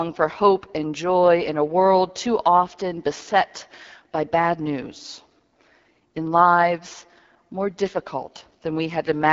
for hope and joy in a world too often beset by bad news, in lives more difficult than we had